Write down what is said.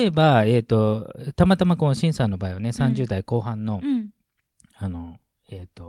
えば、えーと、たまたまこの新さんの場合はね30代後半の,、あのえ